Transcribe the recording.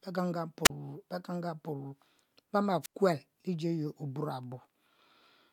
began gan pur be makuel liji ayi oburabo